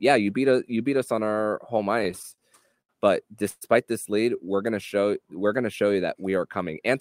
"Yeah, you beat us you beat us on our home ice, but despite this lead, we're going to show we're going to show you that we are coming." Anton